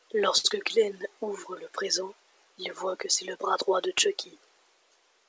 Lorsque Glen ouvre le présent, il voit que c'est le bras droit de Chucky.